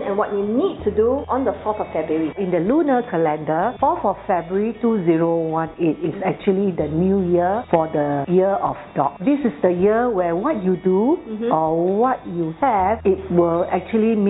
and what you need to do on the 4th of February. In the lunar calendar, 4th of February 2018 is actually the new year for the year of dog. This is the year where what you do mm-hmm. or what you have, it will actually